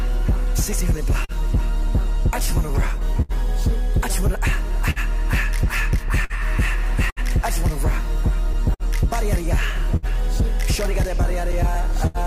1600 block. I just wanna rock. I just wanna. Ah, ah, ah, I just wanna rock. Body out of ya. Shorty got that body out of ya.